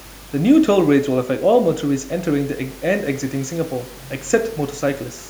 the new toll rates will affect all motorists entering and exiting Singapore except motorcyclists